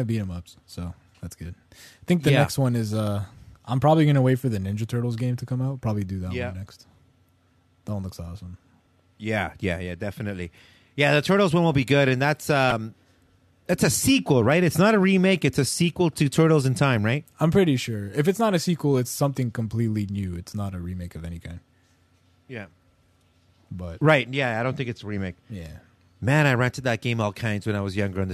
of beat 'em ups, so that's good. I think the Yeah. next one is uh I'm probably gonna wait for the Ninja Turtles game to come out. Probably do that Yeah. one next. That one looks awesome. Yeah, yeah, yeah, definitely. Yeah, the Turtles one will be good, and that's um, that's a sequel, right? It's not a remake; it's a sequel to Turtles in Time, right? I'm pretty sure. If it's not a sequel, it's something completely new. It's not a remake of any kind. Yeah. But Right. Yeah, I don't think it's a remake. yeah. Man, I rented that game all kinds when I was younger on the